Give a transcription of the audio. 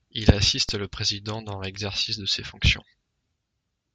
Il assiste le président dans l'exercice de ses fonctions.